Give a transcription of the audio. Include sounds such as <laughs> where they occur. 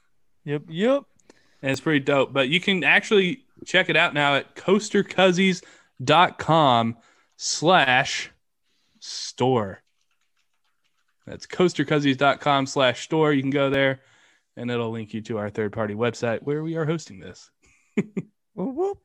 Yep, yep. And it's pretty dope. But you can actually check it out now at coastercuzzies.com slash store. That's coastercuzzies.com slash store. You can go there and it'll link you to our third party website where we are hosting this. <laughs>